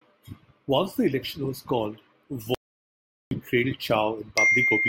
Once the election was called, Vaughan trailed Chow in public